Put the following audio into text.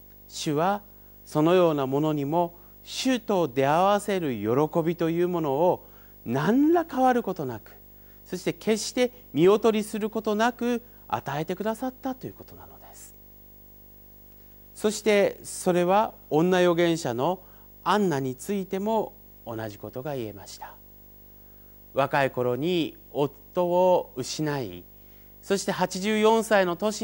主はそのようなものにも主と出会わせる喜びというものを何ら変わることなくそして決して見劣りすることなく与えてくださったということなのです。そしてそれは女預言者のアンナについても同じことが言えました若い頃に夫を失いそして84歳の年